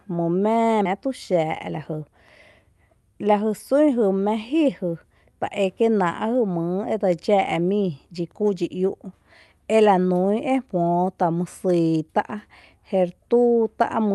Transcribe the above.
mý mⱥⱥ mⱥⱥⱥ túxaa' lajy, lájysún jy mⱥⱥⱥ jí jy tá ékié' náaá' lajy e dse dxáa' míi edxikú dxi iú' elanún ejmoo tá' mýsyy tá' jerý túu tá' mý